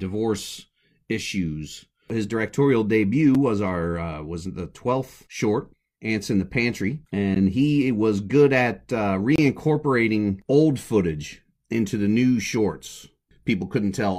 divorce issues. His directorial debut was our uh, was the 12th short ants in the pantry and he was good at uh, reincorporating old footage into the new shorts. People couldn't tell,